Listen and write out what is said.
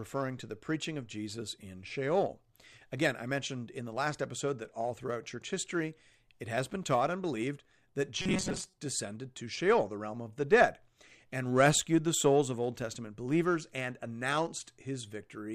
referring to the preaching of Jesus in Sheol. Again, I mentioned in the last episode that all throughout church history, it has been taught and believed that Jesus descended to Sheol, the realm of the dead, and rescued the souls of Old Testament believers and announced his victory